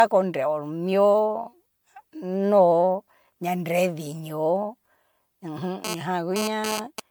konreo, mio no'o, ña nre dinio hu u un. ña jan huña,